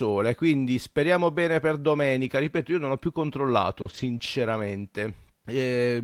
sole, quindi speriamo bene per domenica, ripeto io non ho più controllato sinceramente. Eh,